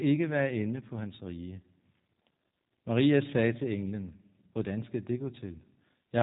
ikke være ende på hans rige. Maria sagde til englen, hvordan skal det gå til? Jeg